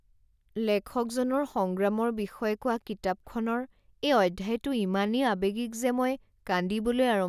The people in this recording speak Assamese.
লেখকজনৰ সংগ্ৰামৰ বিষয়ে কোৱা কিতাপখনৰ এই অধ্যায়টো ইমানেই আৱেগিক যে মই কান্দিবলৈ